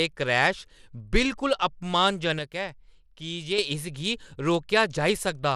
एह् क्रैश बिलकुल अपमानजनक ऐ की जे इसगी रोकेआ जाई सकदा